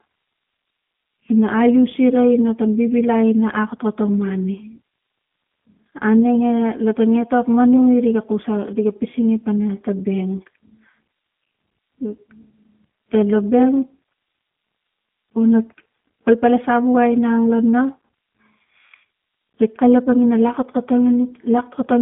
ina aus ira ina tam vivilai ina ako to mani, aunenge etok manu anga kus alu ari ga pising mana tang bank e lo bank wana palpalas amu a inang lo nu ri kalapang ina lakotong